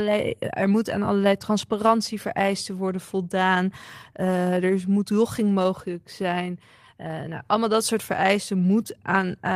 allerlei, er moet aan allerlei transparantievereisten worden voldaan. Uh, er moet logging mogelijk zijn. nou, allemaal dat soort vereisten moet aan,